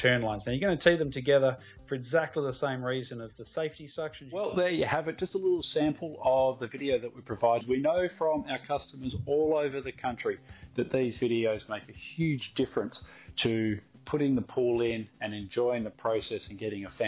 return lines. Now you're going to tee them together for exactly the same reason as the safety suction. Well, there you have it. Just a little sample of the video that we provide. We know from our customers all over the country that these videos make a huge difference to putting the pool in and enjoying the process and getting a